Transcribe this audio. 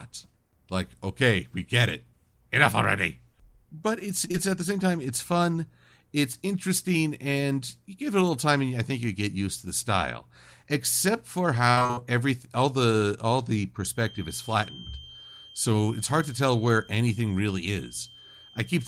Like, okay, we get it. Enough already. But it's it's at the same time it's fun, it's interesting, and you give it a little time and I think you get used to the style. Except for how every all the all the perspective is flattened. So it's hard to tell where anything really is. I keep thinking